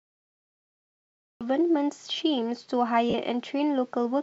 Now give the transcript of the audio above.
of government to hire and train local